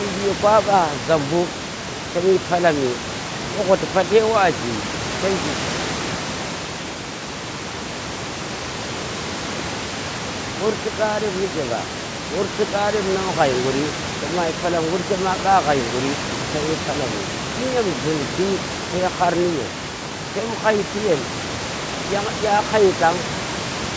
rungi kwa ɓa Zambuk chem yi palomi, bu̱ ghu̱ti pate wa ji chem ji chem di jeba nyimalti ku ka ka yen ma palam, ngur ti kharem ma yir jeba, ngur ti kharem ma yir mbu ghai guri chem yi palam ngur chema kha ghai nguri chem yi palami, e yam zhinki sai har ni yen, chem haiti yen, yang ɗa haittan